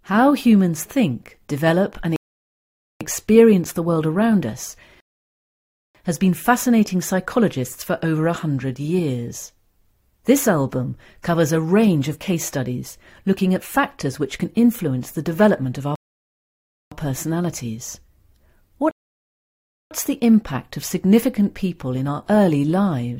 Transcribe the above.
How humans think, develop, and experience the world around us has been fascinating psychologists for over a hundred years. This album covers a range of case studies looking at factors which can influence the development of our personalities. What's the impact of significant people in our early lives?